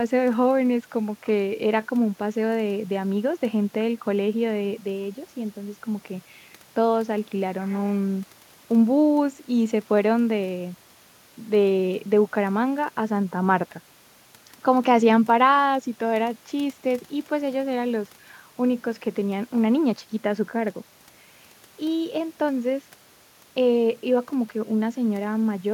paseo de jóvenes, como que era como un paseo de, de amigos, de gente del colegio de, de ellos, y entonces como que todos alquilaron un, un bus y se fueron de, de, de Bucaramanga a Santa Marta. Como que hacían paradas y todo era chistes, y pues ellos eran los únicos que tenían una niña chiquita a su cargo. Y entonces eh, iba como que una señora mayor,